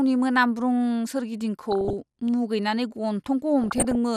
मोनामब्रुं सोरगिदिंखौ मुगैनानै गन्थंखौ हमथेदोंमोन!